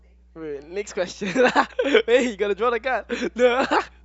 wait next question wait you gotta draw the card no